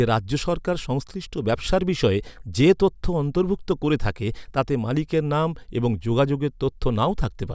রাজ্য সরকার সংশ্লিষ্ট ব্যবসার বিষয়ে যে তথ্য অন্তর্ভুক্ত করে থাকে, তাতে মালিকের নাম এবং যোগাযোগের তথ্য নাও থাকতে